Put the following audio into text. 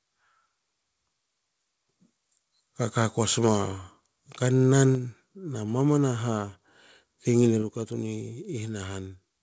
ka hak hakosma kannan na mamana ha te ngile ru katun i hana han,